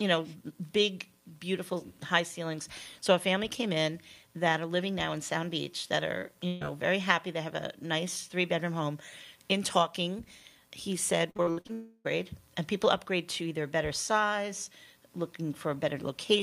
you know, big, beautiful, high ceilings. So a family came in that are living now in Sound Beach that are you know very happy. They have a nice three bedroom home. In talking, he said we're looking upgrade, and people upgrade to either better size, looking for a better location